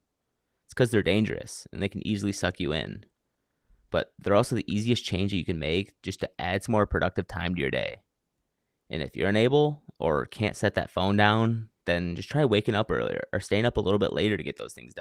It's because they're dangerous and they can easily suck you in. But they're also the easiest change that you can make just to add some more productive time to your day. And if you're unable or can't set that phone down, then just try waking up earlier or staying up a little bit later to get those things